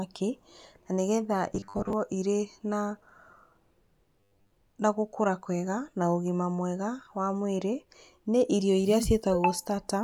thamaki, na nĩgetha ĩkorwo irĩ na gũkura kwenga na ũgima mwega wa mwĩrĩ, nĩ irio iria ciĩtagwo starter,